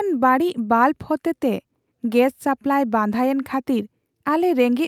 ᱵᱟᱹᱲᱤᱡ ᱵᱟᱞᱵ ᱦᱚᱛᱮᱛᱮ gas supply ᱵᱟᱫᱷᱟᱭᱮᱱ ᱠᱷᱟᱹᱛᱤᱨ ᱟᱞᱮ ᱨᱮᱸᱜᱮᱡ